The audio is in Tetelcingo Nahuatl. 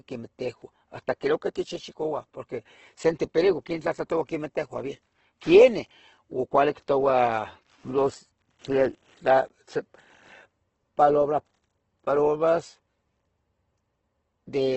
quemeh tehuan hasta creo que techyehyeco sente perico quenih tlahtlahtoua quemeh in tehuan quemeh, cuali ichtouah gros palabras de